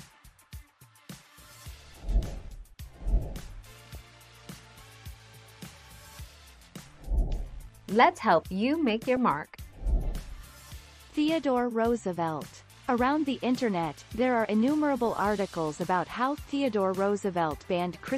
Let's help you make your mark. Theodore Roosevelt Around the internet, there are innumerable articles about how Theodore Roosevelt banned